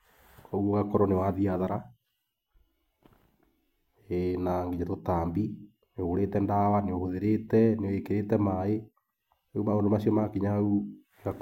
kwoguo ũgakorwo nĩ wathiĩ hathara ĩĩ nginya nĩ tũtambi nĩ ũhũrĩte ndawa nĩ ũhũthĩrĩte nĩ wĩkĩrĩte maĩ, rĩu maũndũ macio makinya hau